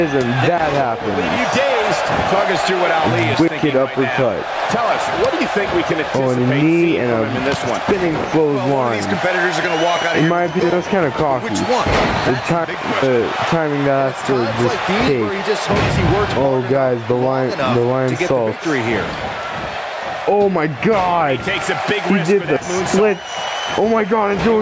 is, and that happens. Wicked uppercut. Right think we can oh, anticipate oh, a knee and a in this one. spinning clothesline. Well, in my opinion, that's kind of cocky. The, ti the timing that has to just take. oh, guys, the line, the line salt. Oh my God! He, did the split. Oh my God! I'm doing